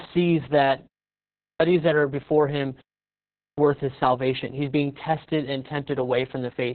sees that studies that are before him worth his salvation. He's being tested and tempted away from the faith.